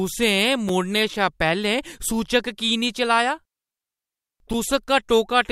तुसें मुड़ने शा पैह्‌लें सूचक की नेईं चलाया? तुस घट्टोघट्ट